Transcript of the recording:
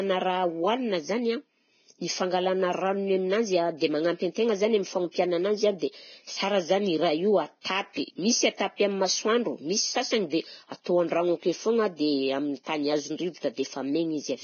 raha hohanina zany a, ny fangalana ranony aminanzy a dia magnampy an-tegna zany amin'ny fagnompiana ananzy an dia sara zany i raha io atapy, misy atapy amin'ny masoandro, misy sasany dia atao an-dragno akeo foagna dia amin'ny tany azon-drivotra dia efa maigna izy avy